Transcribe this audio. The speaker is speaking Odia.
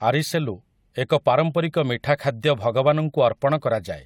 ଆରିସେଲୁ, ଏକ ପାରମ୍ପାରିକ ମିଠା ଖାଦ୍ୟ ଭଗବାନଙ୍କୁ ଅର୍ପଣ କରାଯାଏ ।